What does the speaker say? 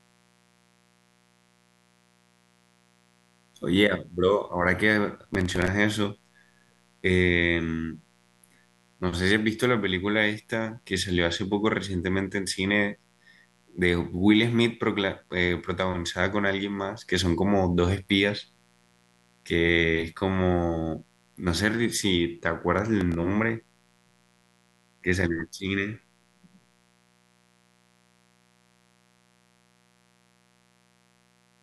Oye, bro, ahora que mencionas eso, eh, no sé si has visto la película esta que salió hace poco recientemente en cine de Will Smith procla- eh, protagonizada con alguien más, que son como dos espías que es como, no sé ri- si te acuerdas del nombre que salió en cine.